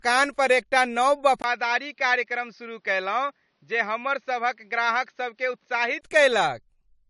दोकान पर एकटा नव वफादारी कार्यक्रम सुरुह कयलहुँ जे हमरसभक ग्राहकसभकेँ उत्साहित कयलक।